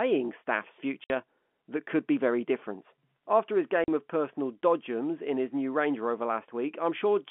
playing staff's future that could be very different. After his game of personal dodgems in his new Range Rover last week, I'm sure